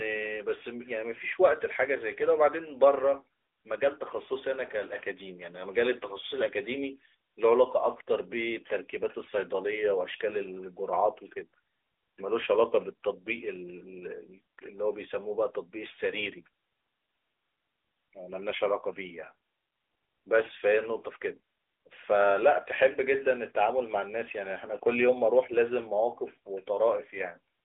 آه، بس م- يعني مفيش وقت لحاجه زي كده وبعدين بره مجال تخصصي انا كالاكاديمي يعني أنا مجال التخصص الاكاديمي له علاقه اكتر بالتركيبات الصيدليه واشكال الجرعات وكده ملوش علاقه بالتطبيق ال- ال- اللي هو بيسموه بقى التطبيق السريري يعني ملناش علاقه بيه يعني بس فهي النقطه في كده فلا تحب جدا التعامل مع الناس يعني احنا كل يوم ما اروح لازم مواقف وطرائف يعني